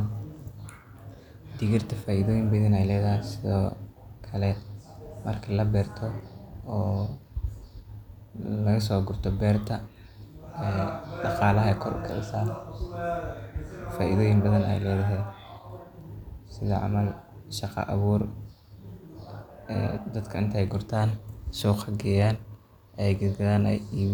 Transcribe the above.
digirta faidoyin badan ee ledahay sido kale marki laberto oo lagasoogurto berta ee daqalaha kor ukacisa faidoyin badan ee ledahay sidaa cml shaqa abur een dadka intey gurtan suqa geeyan ey gadgadaan ey